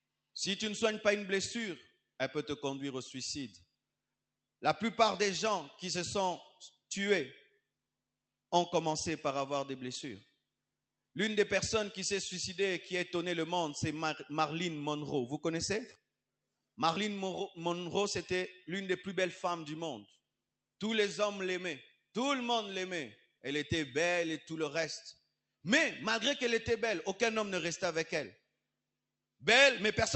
Si tu ne soignes pas une blessure, elle peut te conduire au suicide. La plupart des gens qui se sont tués ont commencé par avoir des blessures. L'une des personnes qui s'est suicidée et qui a étonné le monde, c'est Marlene Monroe. Vous connaissez Marlene Monroe, c'était l'une des plus belles femmes du monde. Tous les hommes l'aimaient, tout le monde l'aimait. Elle était belle et tout le reste. Mais malgré qu'elle était belle, aucun homme ne restait avec elle. Belle, mais personne